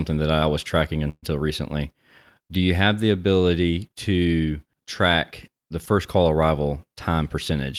something that I was tracking until recently. Do you have the ability to track the first call arrival time percentage?